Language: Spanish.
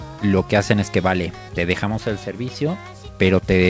lo que hacen es que vale, te dejamos el servicio, pero te